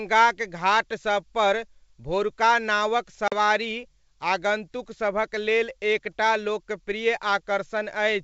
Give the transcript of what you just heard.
गङ्गाक घाट सबपर भोरुका नावक सवारी आगन्तुक सभक लेल एक टा लोकप्रिय आकर्षण अछि।